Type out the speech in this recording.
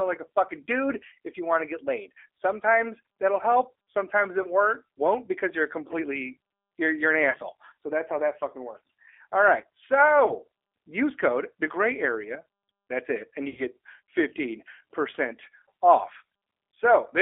like a fucking dude if you want to get laid. Sometimes that'll help, sometimes it won't, won't because you're completely you're you're an asshole. So that's how that fucking works. All right. So, Use code the gray area. That's it. And get 15% off. So there